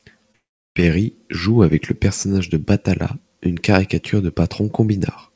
Berry joue avec le personnage de Batala une caricature de patron combinard.